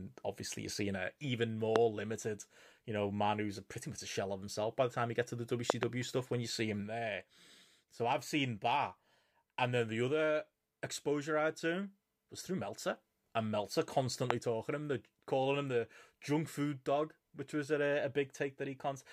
obviously, you're seeing an even more limited, you know, man who's pretty much a shell of himself by the time you get to the WCW stuff when you see him there. So I've seen that. And then the other exposure I had to him was through Meltzer. And Meltzer constantly talking him, the, calling him the junk food dog which was a, a big take that he cons